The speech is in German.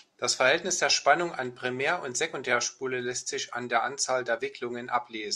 Das Verhältnis der Spannung an Primär- und Sekundärspule lässt sich an der Anzahl der Wicklungen ablesen.